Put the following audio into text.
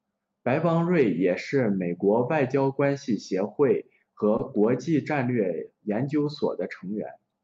白邦瑞也是美国外交关系协会和国际战略研究所的成员。